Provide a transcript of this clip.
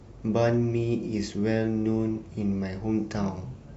Banh MI IS Well known in My Hometown